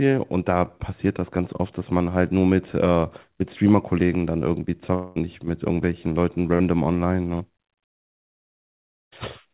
und da passiert das ganz oft, dass man halt nur mit, äh, mit Streamer-Kollegen dann irgendwie zockt nicht mit irgendwelchen Leuten random online. Ne?